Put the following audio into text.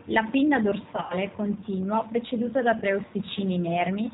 La pinna dorsale continua preceduta da tre ossicini inermi